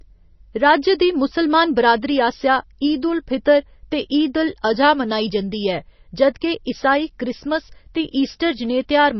राज्य दी मुसलमान बरादरी आसेआ ईद उल फितर ते ईद उल अजहा मनाई जंदी ऐ, जद के ईसाई क्रिसमस ते ईस्टर जनेह् तेहार